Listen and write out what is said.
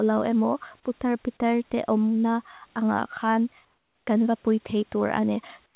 lau emo, putar pitar te omuna, anga kan, kan vapui tei tur ani,